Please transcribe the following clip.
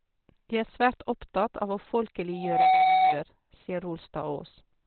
Vi er svært opptatt av å folkeliggjøre det vi gjør, sier Rolstadås.